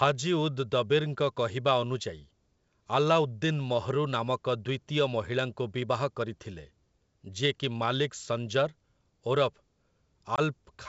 ହାଜି ଉଦ୍ ଦବୀର୍‌ଙ୍କ କହିବା ଅନୁଯାୟୀ, ଆଲାଉଦ୍ଦିନ୍ ମହ୍‌ରୁ ନାମକ ଦ୍ୱିତୀୟ ମହିଳାଙ୍କୁ ବିବାହ କରିଥିଲେ, ଯିଏକି ମାଲିକ୍ ସଞ୍ଜର୍ ଓରଫ ଆଲ୍‌ପ